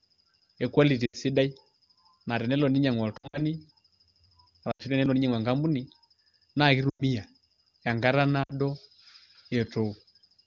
e quality sidai naatenelo ninyang'u oltung'ani arashu tenelo ninyang'u enkampuni naake itumia enkata naado itu